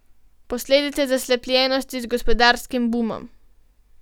Posledica zaslepljenosti z gospodarskim bumom.